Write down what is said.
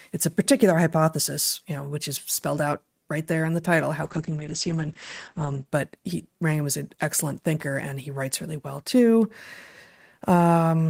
It's a particular hypothesis, you know, which is spelled out right there in the title, How Cooking Made Us Human. Um, but he Wrangham is an excellent thinker, and he writes really well too. Um,